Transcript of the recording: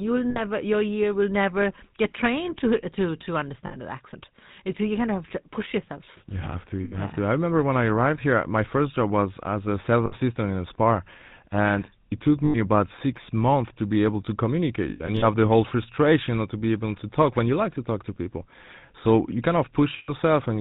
you'll never, your ear will never get trained to to, to understand an accent. so you kind of have to push yourself. You have to, you have yeah. to. I remember when I arrived here, my first job was as a sales assistant in a spa. And it took about six months to be able to communicate and you have the whole frustration not to be able to talk when you like to talk to people so you kind of push yourself and you